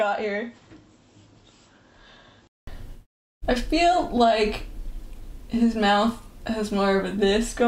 got here. I feel like his mouth has more of this